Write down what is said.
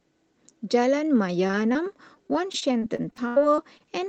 Jalan Mayaanam one Shenton Tower and